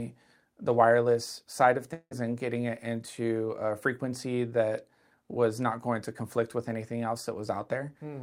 the wireless side of things and getting it into a frequency that was not going to conflict with anything else that was out there. Mm.